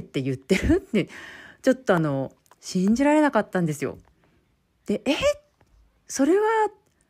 て言ってるって、ちょっとあの、信じられなかったんですよ。で、えそれは